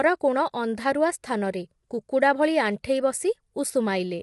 ଘରକୋଣ ଅନ୍ଧାରୁଆ ସ୍ଥାନରେ କୁକୁଡ଼ା ଭଳି ଆଣ୍ଠେଇ ବସି ଉଷୁମାଇଲେ ।